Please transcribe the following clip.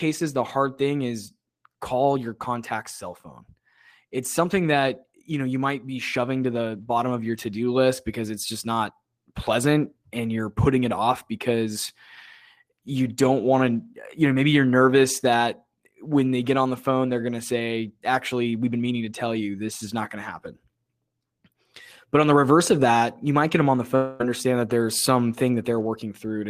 cases, the hard thing is call your contact's cell phone. It's something that, you know, you might be shoving to the bottom of your to-do list because it's just not pleasant and you're putting it off because you don't want to, you know, maybe you're nervous that when they get on the phone, they're going to say, actually, we've been meaning to tell you this is not going to happen. But on the reverse of that, you might get them on the phone understand that there's something that they're working through to